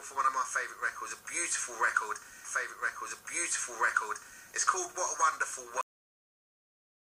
for one of my favourite records, a beautiful record. It's called What a Wonderful